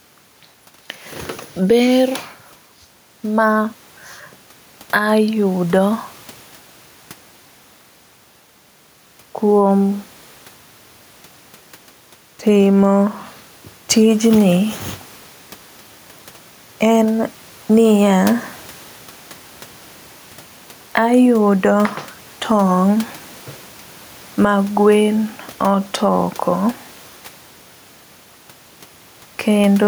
Ber mayudo kuom timo tijni en niya ayudo tong magwen otoko kendo